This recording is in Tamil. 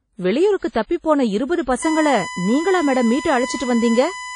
வெளியூருக்கு தப்பிப் போன இருபது பசங்கள நீங்களா மேடம் மீட்டு அழைச்சுட்டு வந்தீங்க...